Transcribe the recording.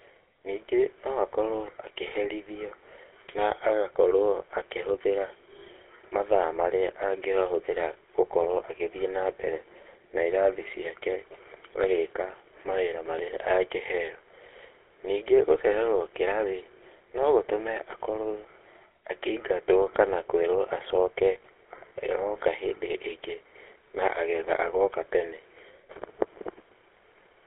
Ningĩ no akorwo akĩherithio na agakorwo akĩhũthĩra mathaa marĩa angĩahũthĩra gũkorwo agĩthiĩ na mbere na irathi ciake agĩka mawĩra marĩa angĩheo. Ningĩ gũcererwo kĩrathi no gũtũme akorwo akĩingatwo kana kwĩrwo acoke agoka hĩndĩ ĩngĩ na getha agoka tene.